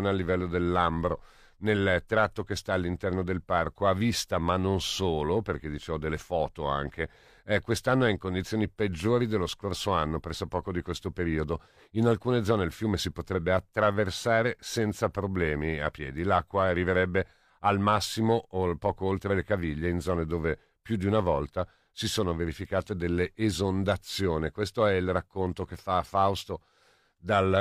al livello dell'ambro nel tratto che sta all'interno del parco, a vista ma non solo, perché dice ho delle foto anche, eh, quest'anno è in condizioni peggiori dello scorso anno, presso poco di questo periodo. In alcune zone il fiume si potrebbe attraversare senza problemi a piedi, l'acqua arriverebbe al massimo o poco oltre le caviglie in zone dove più di una volta si sono verificate delle esondazioni. Questo è il racconto che fa Fausto dal